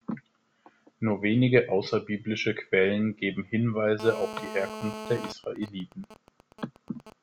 Nur wenige außerbiblische Quellen geben Hinweise auf die Herkunft der Israeliten.